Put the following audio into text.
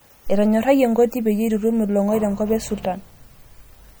Etonyorayie NGoti peyie itutum ilong'oe tenkop esultan